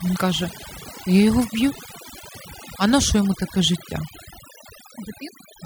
Він каже: Та я його вб'ю. А на що йому таке життя? Дитину?